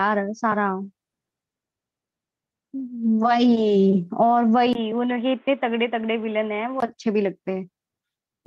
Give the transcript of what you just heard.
यार सारा वही और वही उनके इतने तगड़े तगड़े विलन हैं वो अच्छे भी लगते हैं